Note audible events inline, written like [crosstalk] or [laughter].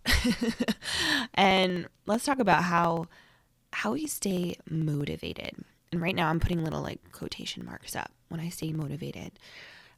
[laughs] and let's talk about how how we stay motivated. And right now I'm putting little like quotation marks up when I stay motivated.